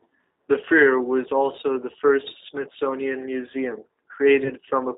The Freer was also the first Smithsonian museum created from a